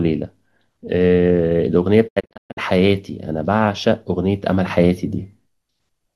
وليلة آه، الأغنية بتاعت أمل حياتي أنا بعشق أغنية أمل حياتي دي